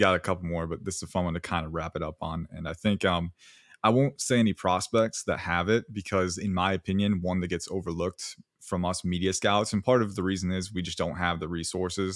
got a couple more, but this is a fun one to kind of wrap it up on. And I think um, I won't say any prospects that have it because, in my opinion, one that gets overlooked from us media scouts, and part of the reason is we just don't have the resources,